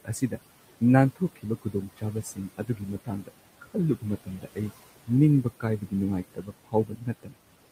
ꯑꯁꯤꯗ ꯅꯥꯟꯊꯣꯛꯈꯤꯕ ꯈꯨꯗꯣꯡꯆꯥꯕꯁꯤꯡ ꯑꯗꯨꯒꯤ ꯃꯇꯥꯡꯗ ꯈꯜꯂꯨꯕ ꯃꯇꯝꯗ ꯑꯩ ꯅꯤꯡꯕ ꯀꯥꯏꯕꯒꯤ ꯅꯨꯡꯉꯥꯏꯇꯕ ꯐꯥꯎꯕ ꯅꯠꯇꯅ